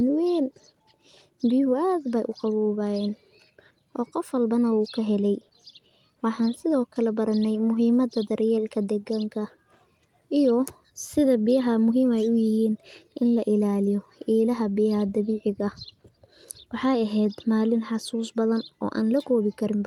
weyn oo qoof walbo kahelaya waxasithokali barenay sitha biyaha muhim u yahin in la ilaliyoh ilaha biya dabecika waxay aheeyt Malin xasus bathan oo an la kobi Karin.